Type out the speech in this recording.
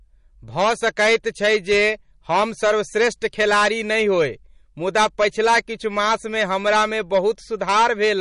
भऽ सकैत छै जे हम सर्वश्रेष्ठ खेलाड़ी नहि होइ मुदा पछिला किछु मास मे हमरा मे बहुत सुधार भेल